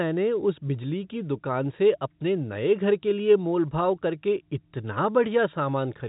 मैंने उस बिजली की दुकान से अपने नए घर के लिए मोल भाव करके इतना बढ़िया सामान